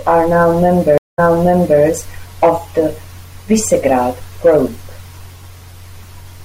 are now members of the Visegrad Group.